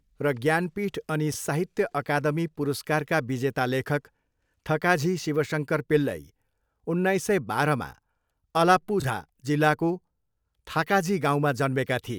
र ज्ञानपीठ अनि साहित्य अकादमी पुरस्कार विजेता लेखक थकाझी शिवशङ्कर पिल्लई, उन्नाइस सय बाह्र उन्नाइस सय उनान्सय, अलाप्पुझा जिल्लाको थाकाझी गाउँमा जन्मेका थिए।